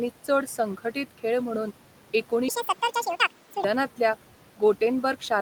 आनी चड संघटीत खेळ म्हणून एकुणीश्शें सत्तर च्या शेवटाक स्विडनांतल्या गोटेनबर्ग शारांत